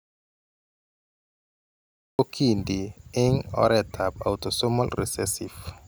kiinti eng' oretap autosomal recessive.